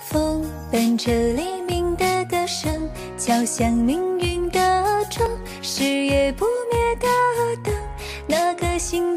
跟着黎明的歌声，敲响命运的钟，是夜不灭的灯，那颗星